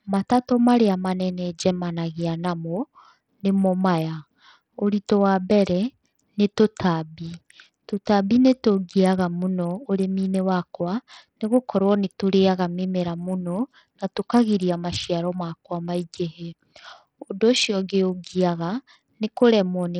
matatũ marĩa manene njemanagia namo, nĩmo maya, ũritũ wambere nĩ tũtambi. Tũtambi nĩ tũngiaga mũno ũrĩminĩ wakwa, nĩgũkorwo nĩ tũrĩaga mĩmera mũno, na tũkagiria maciaro makwa maingĩhe. Ũndũ ũcio ũngĩ ũngiaga, nĩ kũremwo nĩ